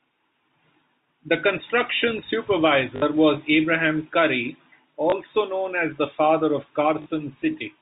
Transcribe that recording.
The construction supervisor was Abraham Curry, also known as the Father of Carson City.